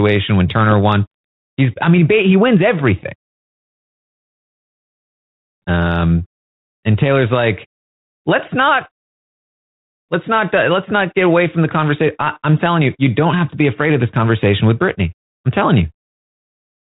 situation when Turner won. He's, I mean, he wins everything. Um, and Taylor's like, let's not, let's not, uh, let's not get away from the conversation. I, am telling you, you don't have to be afraid of this conversation with Brittany. I'm telling you.